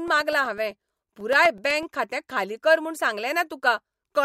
मागला हांवें, पुराय बँक खातें खाली कर म्हूण सांगलें ना तुका,